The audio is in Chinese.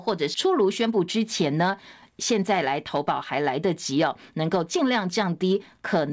或者是出炉宣布之前呢，现在来投保还来得及哦，能够尽量降低可